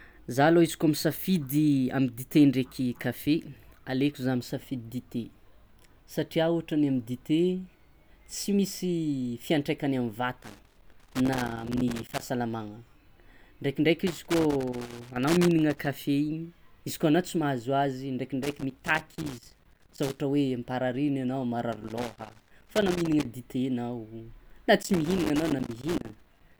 Zah lo izy koa misagfidy amy dite ndraiky kafe aleko zah misafidy dite satria o ohatra ny amy dite tsy misy fiantraikany amy vatana na amy fahasalamana ndrekindreky izy koa ana mihignana kafe igny izy koa anao tsy mahazo azy ndrekindreky mitaky izy, asa ohatra hoe amparariny anao marary lôha, fa na mihinana dite anao na tsy mihinana anao na mihinana